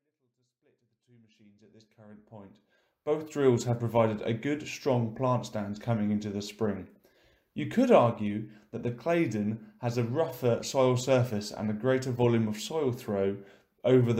little to split the two machines at this current point. Both drills have provided a good strong plant stand coming into the spring. You could argue that the Claydon has a rougher soil surface and a greater volume of soil throw over the